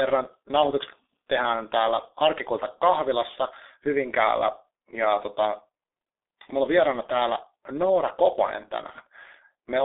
kerran. Nauhoitukset tehdään täällä Arkikulta kahvilassa Hyvinkäällä ja tota, mulla on vieraana täällä Noora Koponen tänään. Me